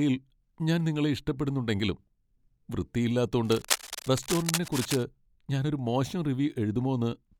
നിലയിൽ ഞാൻ നിങ്ങളെ ഇഷ്ടപ്പെടുന്നുണ്ടെങ്കിലും, വൃത്തി ഇല്ലാത്തോണ്ട് റെസ്റ്റോറന്റിനെക്കുറിച്ച് ഞാൻ ഒരു മോശം റിവ്യൂ എഴുതുമോന്ന്